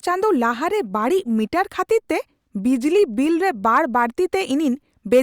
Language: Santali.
ᱪᱟᱸᱫᱳ ᱞᱟᱦᱟᱨᱮ ᱵᱟᱹᱲᱤᱡ ᱢᱤᱴᱟᱨ ᱠᱷᱟᱹᱛᱤᱨ ᱛᱮ ᱵᱤᱡᱽᱞᱤ ᱵᱤᱞ ᱨᱮ ᱵᱟᱹᱰᱼᱵᱟᱹᱲᱛᱤ ᱛᱮ ᱤᱧᱤᱧ ᱵᱮᱡᱟᱨ